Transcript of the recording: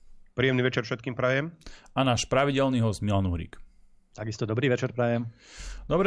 Príjemný večer všetkým prajem. A náš pravidelný host Milan Uhrík. Takisto dobrý večer prajem. Dobre,